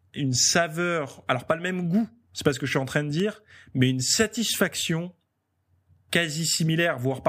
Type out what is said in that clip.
une saveur, alors pas le même goût, c'est pas ce que je suis en train de dire, mais une satisfaction quasi similaire, voire